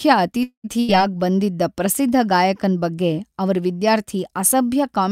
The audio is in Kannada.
ಅತಿಥಿಯಾಗ್ ಬಂದಿದ್ದ ಪ್ರಸಿದ್ಧ ಗಾಯಕನ್ ಬಗ್ಗೆ ಅವ್ರ ವಿದ್ಯಾರ್ಥಿ ಅಸಭ್ಯ